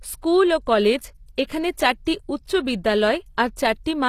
school ও college এখানে চারটি উচ্চ বিদ্যালয় আর চারটি